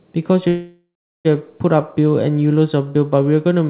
because you have put up bail and you lose your bail but we are going to